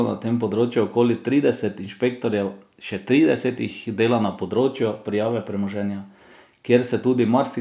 na tem področju okoli trideset inšpektorjev, še trideset jih dela na področju prijave premoženja, kjer se tudi marsikdaj